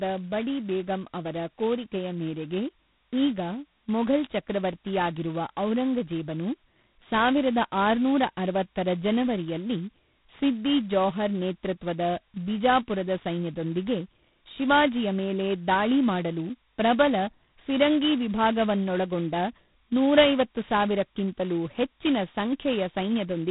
ಬಡಿ ಬೇಗಂ ಅವರ ಕೋರಿಕೆಯ ಮೇರೆಗೆ, ಈಗ ಮೊಘಲ್ ಚಕ್ರವರ್ತಿಯಾಗಿರುವ ಔರಂಗಜೇಬನು, ಸಾವಿರದ ಆರುನೂರ ಅರವತ್ತರ ಜನವರಿಯಲ್ಲಿ, ಸಿದ್ದಿ ಜೌಹರ್ ನೇತೃತ್ವದ ಬಿಜಾಪುರದ ಸೈನ್ಯದೊಂದಿಗೆ ಶಿವಾಜಿಯ ಮೇಲೆ ದಾಳಿ ಮಾಡಲು ಪ್ರಬಲ ಫಿರಂಗಿ ವಿಭಾಗವನ್ನೊಳಗೊಂಡ ನೂರಐವತ್ತು ಸಾವಿರ ಕ್ಕಿಂತಲೂ ಹೆಚ್ಚಿನ ಸಂಖ್ಯೆಯ ಸೈನ್ಯದೊಂದಿಗೆ